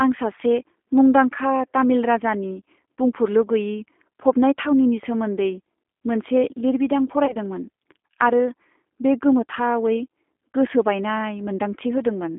आं सासे मुंदांखा तामिल राजानि बुंफुरलु गैयै फबनाय थावनिनि सोमोन्दै मोनसे लिरबिदां फरायदोंमोन आरो बे गोमोथावै गोसो बायनाय मोनदांथि होदोंमोन।